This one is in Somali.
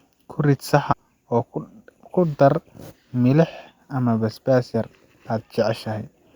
kurid saxan oo kudar miliix ama basbas yar aad jeceshaxay,